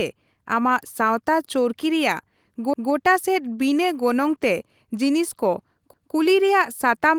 ᱨᱮ ᱟᱢᱟᱜ ᱥᱟᱶᱛᱟ ᱪᱚᱨᱠᱤ ᱨᱮᱭᱟᱜ ᱜᱚᱴᱟᱥᱮᱫ ᱵᱤᱱᱟᱹ ᱜᱚᱱᱚᱝ ᱛᱮ ᱡᱤᱱᱤᱥ ᱠᱚ ᱠᱩᱞᱤ ᱨᱮᱭᱟᱜ ᱥᱟᱛᱟᱢ